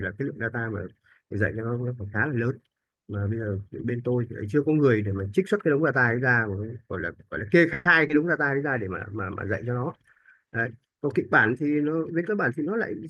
là cái lượng data mà mình dạy cho nó nó còn khá là lớn mà bây giờ bên tôi thì lại chưa có người để mà trích xuất cái đống data ấy ra mà gọi là gọi là kê khai cái đống data ấy ra để mà mà mà dạy cho nó đấy. còn kịch bản thì nó về cơ bản thì nó lại